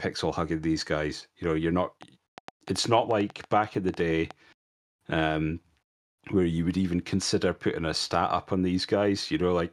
pixel hugging these guys. You know, you're not. It's not like back in the day, um, where you would even consider putting a stat up on these guys. You know, like